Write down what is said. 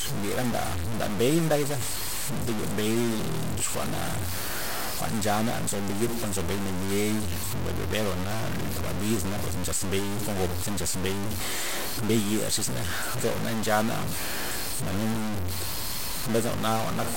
yera nda- nda mbey ndaza, nde yo mbey ndyoxkuana jwa'n nchana nzo mbey yupa nzo mbey naye', mbay mbe be be'bana jwa'n biza na ze nchaz mbey kon gop nchaz mbey mbey yer xis ney re jwa'na nchana mbay na mbesna jwa'na nak